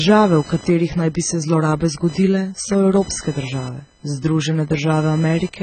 Države, v katerih naj bi se zlorabe zgodile, so evropske države, Združene države Amerike,